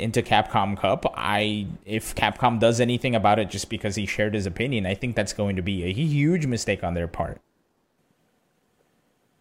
into Capcom Cup, I if Capcom does anything about it just because he shared his opinion, I think that's going to be a huge mistake on their part.